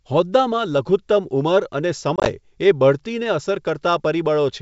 હોદ્દામાં લઘુતમ ઉંમર અને સમય એ બઢતીને અસર કરતા પરિબળો